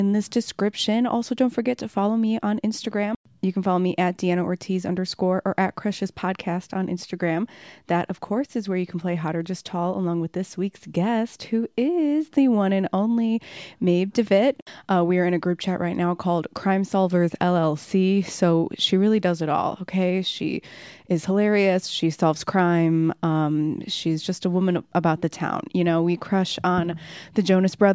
in this description. Also, don't forget to follow me on Instagram you can follow me at Deanna Ortiz underscore or at Crushes Podcast on Instagram. That, of course, is where you can play Hot or Just Tall along with this week's guest, who is the one and only Maeve Devitt. Uh, we are in a group chat right now called Crime Solvers LLC. So she really does it all, okay? She is hilarious. She solves crime. Um, she's just a woman about the town. You know, we crush on the Jonas